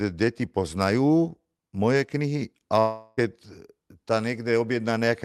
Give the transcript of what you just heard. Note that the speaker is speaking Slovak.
deti poznajú moje knihy, keď tá niekde objedná nejaká